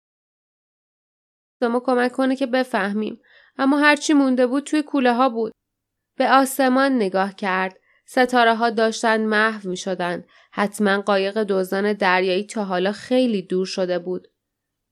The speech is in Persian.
آب چشمه رویاها میتونست به ما کمک کنه که بفهمیم اما هرچی مونده بود توی کوله ها بود به آسمان نگاه کرد ستاره ها داشتن محو می شدن. حتما قایق دوزان دریایی تا حالا خیلی دور شده بود.